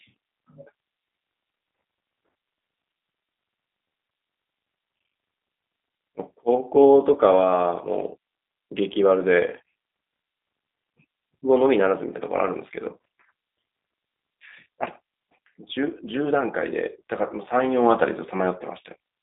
ど、高校とかは、もう、激悪で、国語のみならずみたいなところあるんですけど、あれ、10、じゅう段階で、だからもう3、4あたりずっとさまよってましたよ。